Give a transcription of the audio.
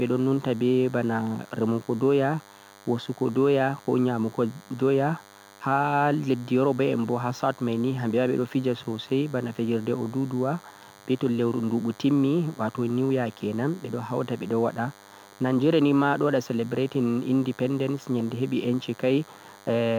ɓe numta be bana remugo doya, hosugo doya ko nyamugo doya, ha leddi Yoruba en bo ha south mai ni hamɓe ma ɓe ɗo fija sosai fijirde oduduwa, be to leuru nduɓu timmi wa'to new year kenan ɓe hauta ɓe ɗo waɗa. Nigeria ni ma ɗo waɗa celebrating independence nyande heɓi ƴanci kai e